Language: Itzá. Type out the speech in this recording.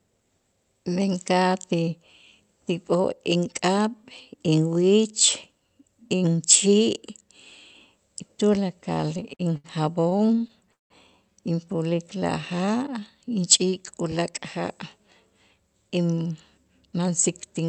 Men ka'aj ti- ti p'o' ink'ab', inwich, inchi' tulakal injab'on inpulik la ja' inch'ik ulaak' ja' mansik